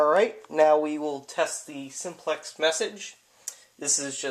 Alright, now we will test the simplex message. This is